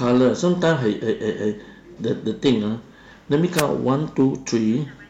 colour sometime hai hai hai hai the the thing ah let me count one two three